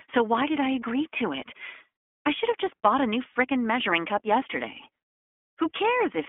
so why did I agree to it? I should have just bought a new frickin' measuring cup yesterday. Who cares if